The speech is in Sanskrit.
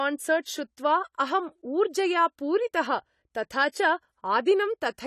श्रुत्वा अहम् ऊर्जया पूरितः तथा च आदिनं